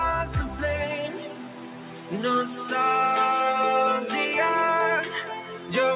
lost the flame No sorrow